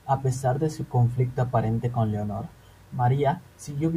A pesar de su conflicto aparente con Leonor, María siguió